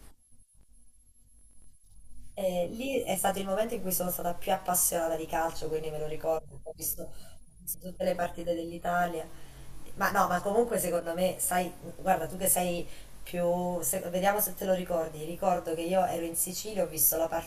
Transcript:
E lì è stato il momento in cui sono stata più appassionata di calcio, quindi me lo ricordo. Ho visto, ho visto tutte le partite dell'Italia. Ma no, ma comunque secondo me, sai, guarda, tu che sei più... se- vediamo se te lo ricordi. Ricordo che io ero in Sicilia, ho visto la